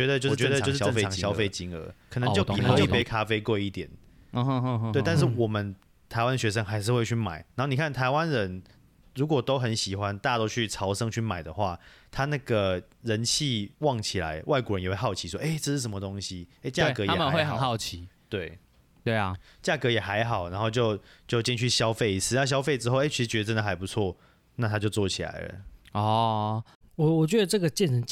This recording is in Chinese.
我觉得就是正常消费金额，可能就比喝一杯咖啡贵一点。嗯对，但是我们台湾学生还是会去买。然后你看台湾人。如果都很喜欢，大家都去朝生去买的话，他那个人气旺起来，外国人也会好奇说：“哎，这是什么东西？”哎，价格他们会很好奇，对，对啊，价格也还好，然后就就进去消费一次那消费之后哎，其实觉得真的还不错，那他就做起来了。哦，我我觉得这个见仁